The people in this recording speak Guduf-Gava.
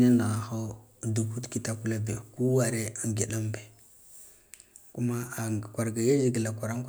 ni ghaho uk ub kitawa biyo ka ware ingidan mbi kuma an kwarga yizgila kwaan